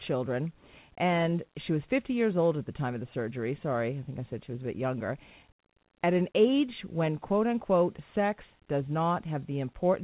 children and she was 50 years old at the time of the surgery sorry i think i said she was a bit younger at an age when quote unquote sex does not have the importance